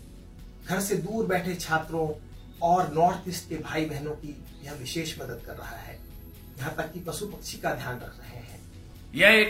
घर से दूर बैठे छात्रों और नॉर्थ ईस्ट के भाई बहनों की यह विशेष मदद कर रहा है यहाँ तक कि पशु पक्षी का ध्यान रख रहे हैं यह एक